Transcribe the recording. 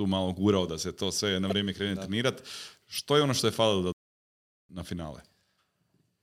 malo gurao da se to sve na vrijeme krene trenirati. Što je ono što je falilo da na finale?